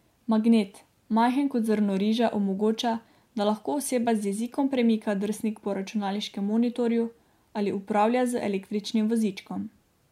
Magnet, majhen kot zrno riža, omogoča, da lahko oseba z jezikom premika drsnik po računalniškem monitorju ali upravlja z električnim vozičkom.